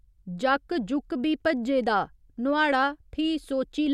जाक्क जुक्क बी भज्जे दा नुहाड़ा फ्ही सोची